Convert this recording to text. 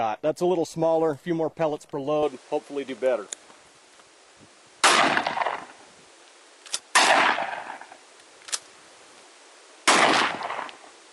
That's a little smaller, a few more pellets per load, hopefully do better.